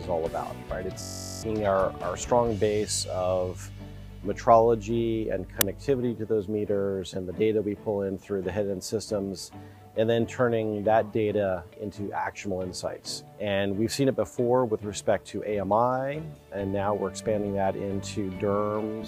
is all about, right? It's, taking our, our strong base of metrology and connectivity to those meters and the data we pull in through the head-end systems, and then turning that data into actionable insights. And we've seen it before with respect to AMI, and now we're expanding that into DERMS